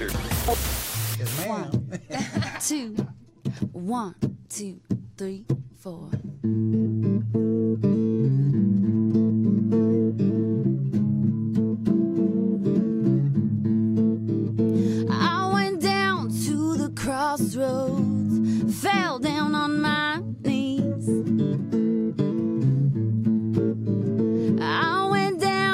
Yes, one, two, one, two, three, four. I went down to the crossroads, fell down on my knees.